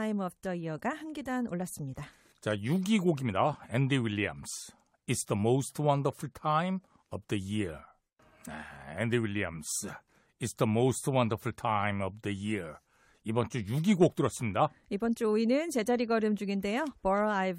time of the year가 한 계단 올랐습니다. 자, 6위 곡입니다. 앤디 윌리엄스. It's the most wonderful time of the year. 앤디 윌리엄스. It's the most wonderful time of the year. 이번 주 6위 곡 들었습니다. 이번 주 5위는 제자리 걸음 중인데요. 버러